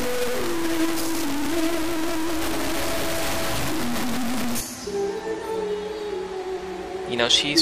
You know, she's